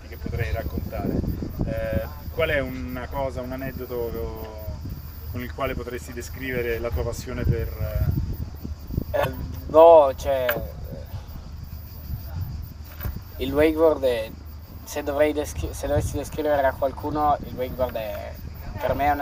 che potrei raccontare. Eh, qual è una cosa, un aneddoto con il quale potresti descrivere la tua passione per... Eh, no, cioè... Eh, il wakeboard è se, descri- se, dovessi descrivere a qualcuno il wakeboard è, per me è una